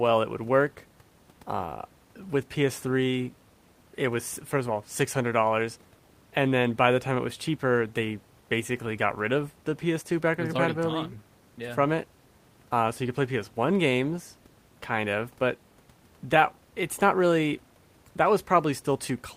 well it would work. Uh, with PS3, it was first of all six hundred dollars, and then by the time it was cheaper, they basically got rid of the PS2 backwards compatibility yeah. from it. Uh, so you could play PS1 games, kind of, but that it's not really that was probably still too